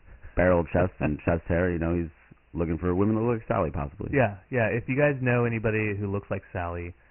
barrel chest and chest hair. You know, he's looking for women that look like Sally, possibly. Yeah, yeah. If you guys know anybody who looks like Sally,